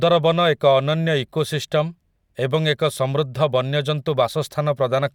ସୁନ୍ଦରବନ ଏକ ଅନନ୍ୟ ଇକୋସିଷ୍ଟମ୍‌ ଏବଂ ଏକ ସମୃଦ୍ଧ ବନ୍ୟଜନ୍ତୁ ବାସସ୍ଥାନ ପ୍ରଦାନ